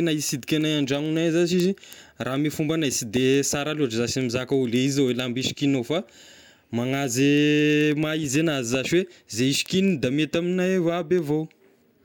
na hisidika agnay an-dragnonay zashy izy, raha ame fombagnay sy de sara loatra zashy mizaka olo izao lamba hisikignao fa manaja e maha izy anazy zashy hoe zay hisikignany da mety amignay aby avao.